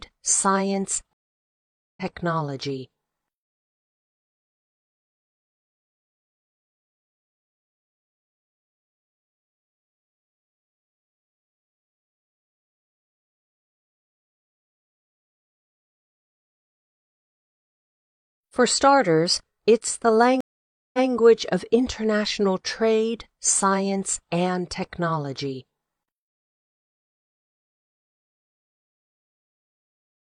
science, technology. For starters, it's the language of international trade, science, and technology.